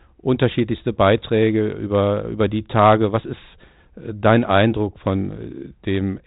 unterschiedlichste Beiträge über, über die Tage. Was ist äh, dein Eindruck von äh, dem